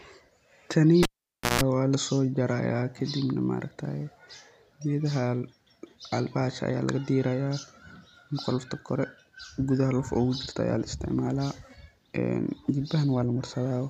Tani waa lasoo jaraaya, kadib neh maaragtaye, geedaha bahasha ayaa laga diiraaya, qolofta Kore, gudaha laf ooga jirta ayaa laisticmaala, ee jilbaha neh waa lamarsadaa oo